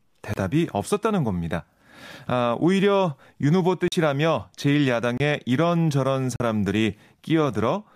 대답이 없었다는 겁니다. 아, 오히려 윤 후보 뜻이라며 제1야당에 이런저런 사람들이 끼어들어